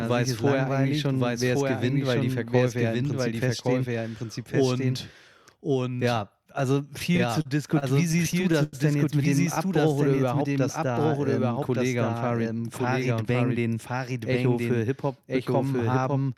an sich ist langweilig. Du weißt vorher eigentlich schon, wer es gewinnt, weil die Verkäufe ja im Prinzip feststehen. Und ja, also viel zu diskutieren. Wie siehst du das denn jetzt mit dem Abbruch oder überhaupt, dass da ähm, Kollega und Farid, Farid Bang den Echo für Hip-Hop bekommen haben?